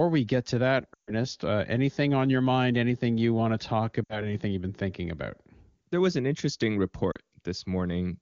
we get to that, Ernest, uh, anything on your mind? Anything you want to talk about? Anything you've been thinking about? There was an interesting report this morning